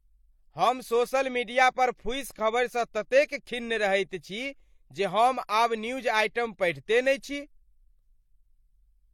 हम social media पर फूसि खबरि स ततेक खिन्न रहैत छी जे हम आब न्यूज आइटम पढ़िते नहि छी।